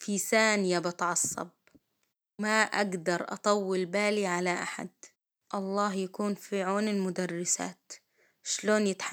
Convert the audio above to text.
في ثانية بتعصب، ما أقدر أطول بالي على أحد، الله يكون في عون المدرسات، شلون